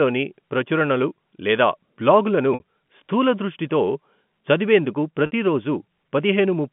ప్రచురణలు లేదా బ్లాగులను స్థూలదృష్టితో చదివేందుకు ప్రతిరోజూ పదిహేను